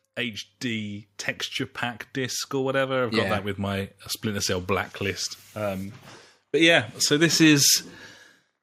HD texture pack disc or whatever. I've got yeah. that with my Splinter Cell Blacklist. Um, but yeah, so this is